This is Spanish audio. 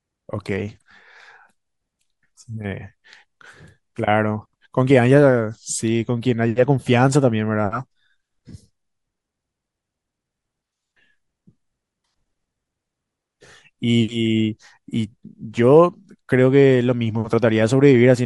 Ok, eh, claro. Con quien haya, sí, con quien haya confianza también, ¿verdad? Y, y- y yo creo que lo mismo, trataría de sobrevivir así